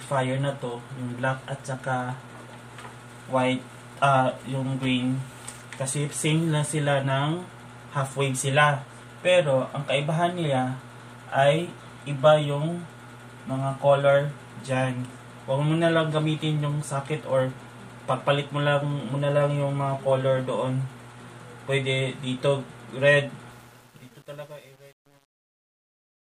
rectifier na to, yung black at saka white, uh, yung green. Kasi same lang sila ng half wave sila. Pero ang kaibahan nila ay iba yung mga color dyan. Huwag mo na lang gamitin yung socket or pagpalit mo lang mo na lang yung mga color doon. Pwede dito red. Dito talaga i-red mo dito sa socket